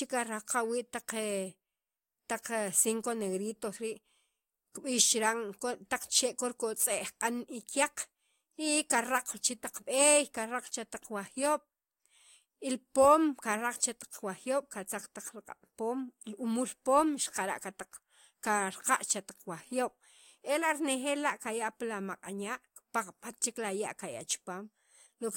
karaqa' wii' taq taq cinco negrito rii' kib'ix chiran taq chee' k'o rikotz'e'j q'an y kyaq y karaq chi' taq b'eey karaq cha taq wajuyob' y li poom karaq che wa taq juyob' katzaq taq riq'ab' poom li umul juyob' xaqara' karaqa' cha wa juyob' ela' renejeel la' kaya' pi la maq'an ya' kipaq'pat chek la maq'an ya' kaya' chipam lo